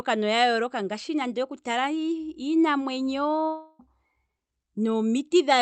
yooloka noya yooloka ngaashi nande oku tala iinamwenyo, nomiti dha